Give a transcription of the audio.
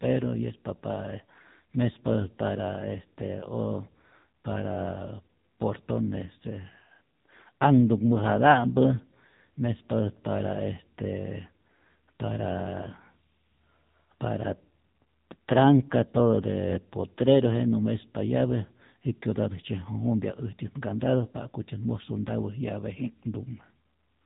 ropero, yospa pa mespatät para este o para porton, este anhtunh mäjata'mpä, mespatät para este para para tranca todo de potrero jenä mespa llave, jikyotatäjtzye jumpya äjtyän nkandado ja'kutyät musu ntawä llaveji'nhtumä.